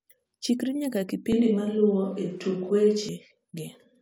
chikri nyaka kipindi maluo e tuku weche gi